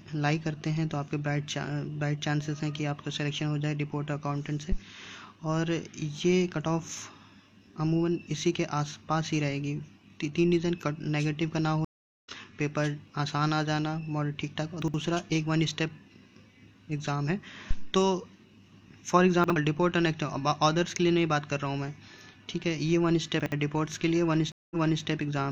लाई करते हैं तो आपके ब्राइट चा, ब्राइट चांसेस हैं कि आपका सिलेक्शन हो जाए रिपोर्ट अकाउंटेंट से और ये कट ऑफ अमूमन इसी के आसपास ही रहेगी ती, तीन रीज़न कट नेगेटिव का ना पेपर आसान आ जाना मॉडल ठीक ठाक और दूसरा एक वन स्टेप एग्ज़ाम है तो for example deport N act others के लिए नहीं बात कर रहा हूँ मैं ठीक है ये वन स्टेप है डिपोर्ट्स के लिए वन स्टेप एग्ज़ाम